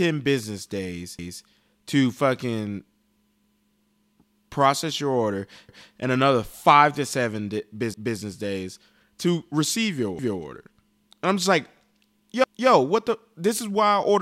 ten business days to fucking process your order, and another five to seven business days to receive your order. And I'm just like, yo, what the? This is why I ordered